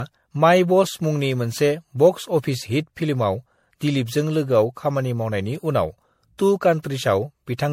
'माई Boss' मुंनि मोनसे box office hit फिल्मआव दिलीपजों लोगोआव खामानि मावनायनि उनाव 'टू कंट्रीज' आव बिथांजों